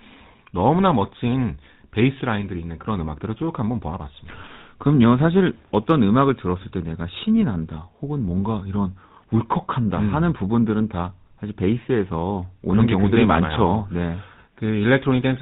너무나 멋진 베이스 라인들이 있는 그런 음악들을 쭉 한번 모아봤습니다. 그럼요, 사실 어떤 음악을 들었을 때 내가 신이 난다, 혹은 뭔가 이런 울컥한다 음. 하는 부분들은 다 사실 베이스에서 오는 경우들이 많죠. 네. 그 일렉트로닉 댄스